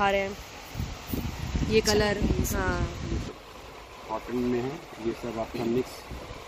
रहे हैं ये कलर अच्छा। हाँ कॉटन में है ये सब आपका